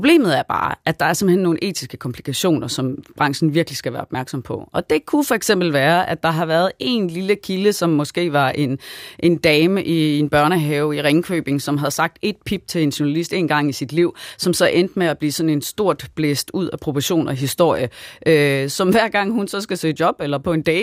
Problemet er bare, at der er simpelthen nogle etiske komplikationer, som branchen virkelig skal være opmærksom på. Og det kunne for eksempel være, at der har været en lille kilde, som måske var en, en dame i en børnehave i Ringkøbing, som havde sagt et pip til en journalist en gang i sit liv, som så endte med at blive sådan en stort blæst ud af proportioner og historie, øh, som hver gang hun så skal søge job eller på en date